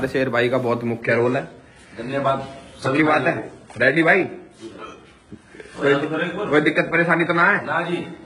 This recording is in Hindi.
शेर भाई का बहुत मुख्य रोल है धन्यवाद सबकी बात है रेडी भाई कोई तो कोई दिक्कत परेशानी तो ना है ना जी